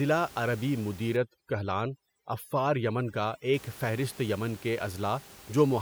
ضلع عربی مديرية كحلان عفار یمن کا ایک فہرست یمن کے اضلاع جو